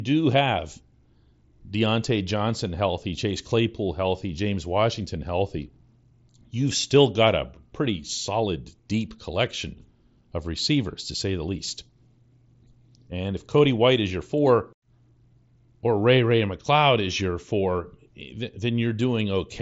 do have Diontae Johnson healthy, Chase Claypool healthy, James Washington healthy, you've still got a pretty solid, deep collection of receivers, to say the least. And if Cody White is your four, or Ray Ray McCloud is your four, then you're doing okay.